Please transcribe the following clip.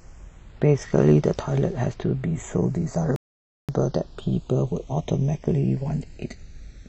basically the toilet has to be so desirable that people would automatically want it